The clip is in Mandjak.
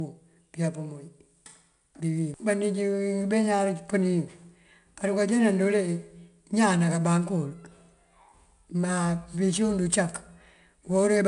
Banij wí ngëbeñuwar pëni wink aruka já nandoole ñaan ná kambunkul má pëncund ucak. Uwora wí